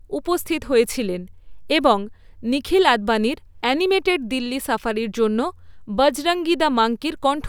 উপস্থিত হয়েছিলেন এবং নিখিল আদবানির অ্যানিমেটেড দিল্লি সাফারির জন্য বজরঙ্গী দ্য মাঙ্কির কণ্ঠ